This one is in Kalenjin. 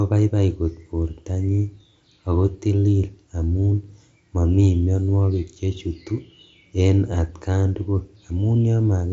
kobaibai kot bortanyin ago tilil amun momi mianwogik chechutu en atkan tugul. Amun yon